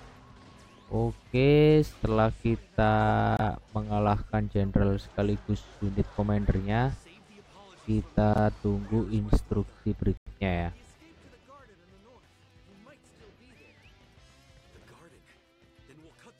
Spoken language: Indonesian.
Oke setelah kita mengalahkan general sekaligus unit komandernya kita tunggu instruksi berikutnya ya